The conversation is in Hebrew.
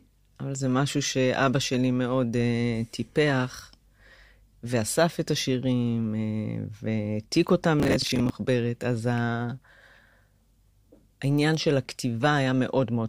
אבל זה משהו שאבא שלי מאוד אה, טיפח, ואסף את השירים, אה, והעתיק אותם לאיזושהי מחברת, אז ה... העניין של הכתיבה היה מאוד מאוד